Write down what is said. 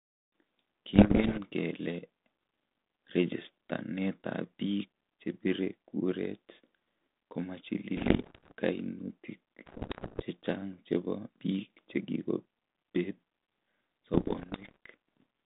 "Kingen kelee reechestanetab biik chebire kureet komachilili kainutik chechang chebo biik chekikobeet sobonweek